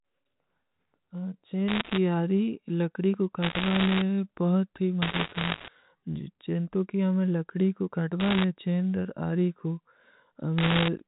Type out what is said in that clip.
ଚେନ କୀ ଆରୀ ଲକଡୀ କୋ କଟବାଲେ ବହୁତ ହୀ ମଦଦ କରେଂ। ଚେନ ତୋ କୀ ହମେଂ ଲକଡୀ କୋ କଟବାଲେ, ଚେନ ଔର ଆରୀ କୋ ହମେଂ